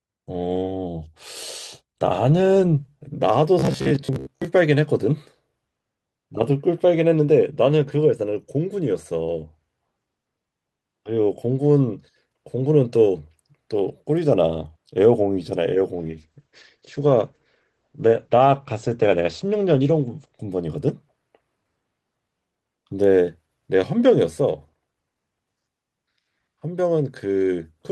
어, 나는, 나도 사실 좀 꿀빨긴 했거든? 나도 꿀빨긴 했는데, 나는 그거였어. 나는 공군이었어. 그리고 공군, 공군은 또, 또 꿀이잖아. 에어공이잖아, 에어공이. 휴가 내, 나 갔을 때가 내가 16년 1원 군번이거든. 근데 내가 헌병이었어. 헌병은 그